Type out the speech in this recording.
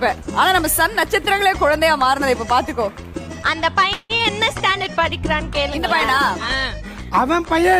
ஆனா நம்ம சன் நட்சத்திரங்களே குழந்தையா மாறினதை இப்ப பாத்துக்கோ அந்த பையன் என்ன ஸ்டாண்டர்ட் படிக்கிறான்னு கேளு இந்த பையனா அவன் பையன்